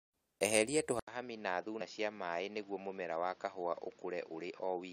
Eheria tũhahami na thuna cia maĩĩ nĩguo mũmera wa kahũa ũkũre ũri o